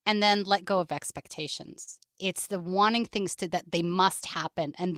and then let go of expectations. It's the wanting things to that they must happen and